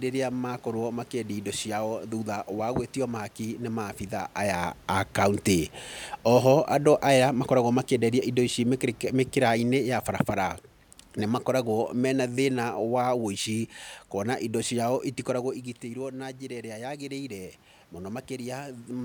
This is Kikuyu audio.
indo ciao rĩrĩa makorwo magĩtio mahaki nĩ ma-abithaa aya a Kauntĩ. O ho andũ aya makoragwo makĩenderia indo ici mĩkĩrĩ kĩ, mĩkĩra-inĩ ya barabara, nĩ makoragwo mena thĩna wa ũĩci, kuona indo ciao itikoragwo igitĩirwo na njĩra ĩrĩa yagĩrĩire. Mũno makĩria